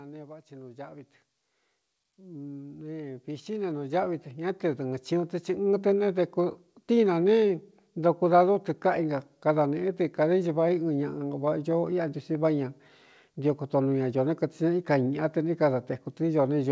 ne váꞌa tsi nuu ñaꞌví tɨ ne vītí ne nu ñáꞌví tɨ ñá te dɨ̄ɨɨn ciuun tɨ ti ɨɨn tɨ ne de kutíinā neé ndoku dadú tɨ káꞌai nka kada nēꞌé tɨ kāda íñ vaā i ɨn ñaꞌañoo íꞌa ntusin váꞌ ña ntio koto nu ña ñó né kɨtɨ ña í ka ñīꞌa tɨ ní kada tēku tɨ ño ne